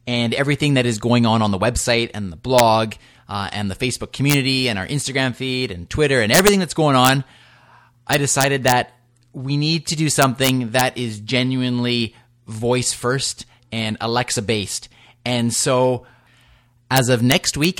and everything that is going on on the website and the blog uh, and the Facebook community and our Instagram feed and Twitter and everything that's going on, I decided that we need to do something that is genuinely voice first and Alexa based. And so, as of next week,